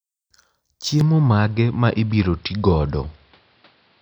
Chiemo mage ma ibiro tigodo?